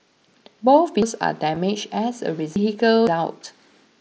both vehicles were damaged as a result